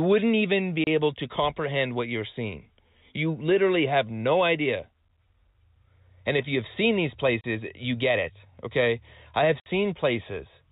wouldn't even be able to comprehend what you're seeing. You literally have no idea. And if you have seen these places, you get it. Okay. I have seen places